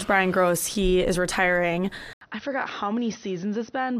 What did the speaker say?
Brian Gross, he is retiring. I forgot how many seasons it's been,